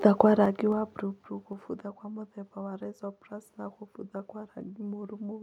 kwa rangi wa bururu, kũbutha kwa mũthemba wa Rhizopus, na kũbutha kwa rangi mũruru